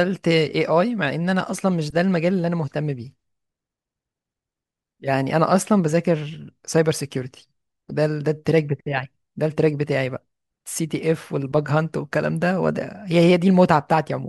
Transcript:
دخلت اي اي مع ان انا اصلا مش ده المجال اللي انا مهتم بيه يعني انا اصلا بذاكر سايبر سيكيورتي ده ال- ده التراك بتاعي ده التراك بتاعي بقى سي تي اف والباج هانت والكلام ده وده هي هي دي المتعه بتاعتي عموما